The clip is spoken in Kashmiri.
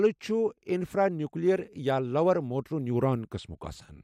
چُھ اِنفرٛانِیوٗکٕلیر یا لووَر موٹَر نِیوٗرون قٕسمک آسان